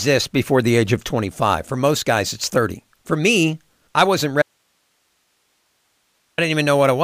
exist before the age of 25. For most guys, it's 30. For me, I wasn't ready I didn't even know what it